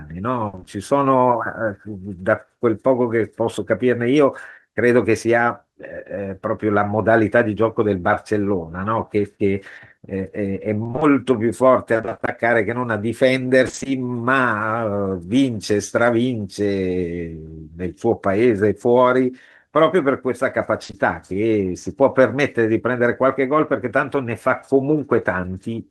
no? Ci sono, eh, da quel poco che posso capirne io, credo che sia eh, eh, proprio la modalità di gioco del Barcellona, no? Che, che eh, eh, è molto più forte ad attaccare che non a difendersi, ma eh, vince, stravince nel suo paese e fuori proprio per questa capacità che si può permettere di prendere qualche gol perché tanto ne fa comunque tanti